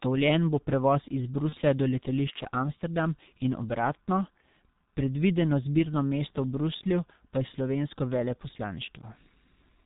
Zagotovljen bo prevoz iz Bruslja do letališča Amsterdam in obratno, predvideno zbirno mesto v Bruslju pa je slovensko veleposlaništvo.